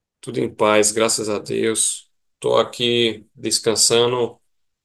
Tudo em paz, graças a Deus. Tô aqui descansando um